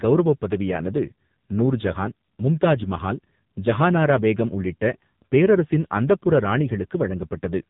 கௌரவப் பதவியானது நூர்ஜஹான், மும்தாஜ் மஹால், ஜஹானாரா பேகம் போன்ற பேரரசின் அந்தப்புற ராணிகளுக்கு வழங்கப்பட்டது.